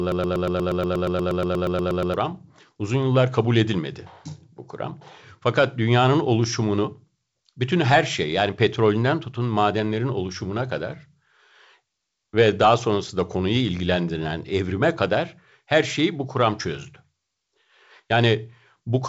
kuram. Uzun yıllar kabul edilmedi bu kuram. Fakat dünyanın oluşumunu, bütün her şey yani petrolünden tutun madenlerin oluşumuna kadar ve daha sonrası da konuyu ilgilendiren evrime kadar her şeyi bu kuram çözdü. Yani bu